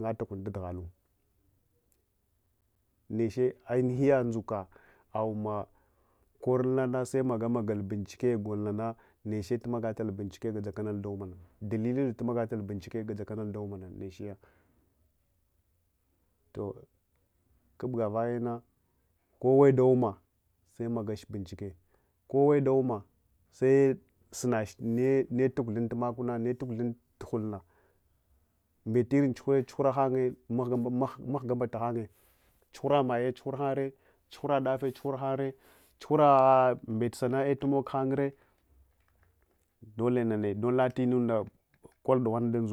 lungatabukunnu lungatabukun tat halu niche ai mhiya ndzuka umma korulna semagamagal benchike golnana dalibunda magatal benchike gabonunda damogtumana nechiya toh kubga vayenna koweda umma semagach benchike koweda ummo sesunach nuweda guthunta tumakna nuweta guthunta tudughulna mbet irin chuhure chuhurhangye mahga mbachanye, suhure mayere tsukura mbel-sana’e moghanre dolenane dunlatinun da kol dughuwange dun